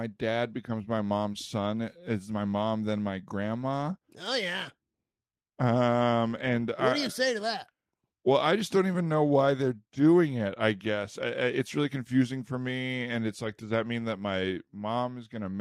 my dad becomes my mom's son. Is my mom then my grandma? Oh yeah. Um, and what I, do you say to that? Well, I just don't even know why they're doing it. I guess I, I, it's really confusing for me, and it's like, does that mean that my mom is going to